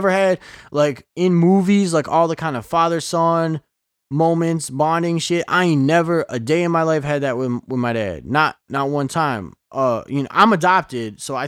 had like in movies, like all the kind of father son moments, bonding shit. I ain't never a day in my life had that with with my dad. Not not one time. Uh you know, I'm adopted, so I